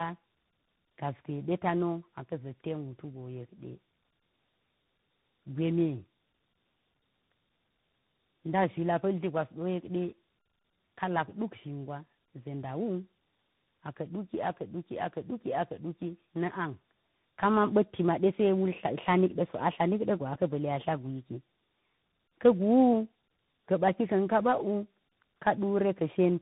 gasgwe ɗe ta no a ka̱ za̱t ten wutu go yekɗe, gwe me, ndat zhila pa̱lti gwas wo yekɗe, kalak ɗuk zhin gwa, a ka̱ ɗuki a ka̱ ɗuki a ka̱ ɗuki a ka̱ ɗuki na ang, ka man mba̱tti ma ɗe se wul tla. nik ɗa̱ so, a tla nik ɗa̱ go a ka̱ ba̱li a tla̱ gwi ki, ka̱ gu wu, ga̱ ɓaki ka̱n ka ɓak wu, ka ɗure ka̱ shentu,